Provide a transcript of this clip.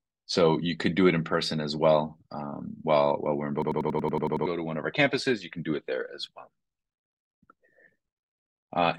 so you could do it in person as well um, while while we're in bogota go to one of our campuses you can do it there as well uh,